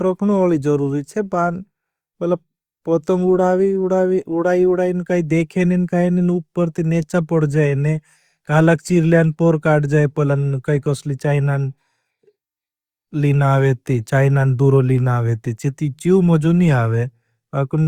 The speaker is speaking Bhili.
रोखनो अली जरूरी छे पान। पोतंग उड़ावे उड़ावे न काही देखे न काहे न उपर ते नेचा पड़ जाए ने। कहालाग चीरल्यान पोर काड़ जाये पलन कई कसली चाइनान लीना आवेती, चाइनान दूरो लीना आवेती, चितिच्यू मजू नहीं आवे, अकुन